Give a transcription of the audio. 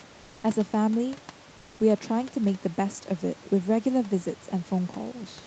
as a family we are trying to make the best of it with regular visits and phone calls